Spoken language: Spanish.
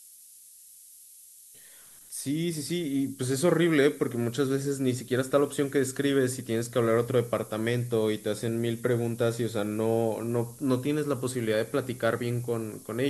Sí, sí, sí, y pues es horrible, ¿eh? porque muchas veces ni siquiera está la opción que describes y tienes que hablar a otro departamento y te hacen mil preguntas y, o sea, no, no, no tienes la posibilidad de platicar bien con, con